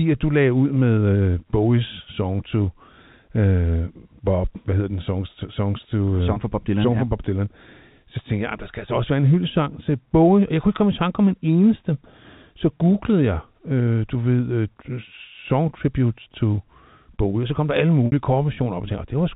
at du lagde ud med øh, Bowies Song to øh, Bob, hvad hedder den, Songs, songs to... Øh, Song for Bob Dylan. Song for ja. Bob Dylan. Så tænkte jeg, at ah, der skal altså også være en hyldesang til Bowie, jeg kunne ikke komme i tanke om en eneste. Så googlede jeg, øh, du ved, øh, Song Tribute to Bowie, og så kom der alle mulige korporationer op, og tænkte, ah, det var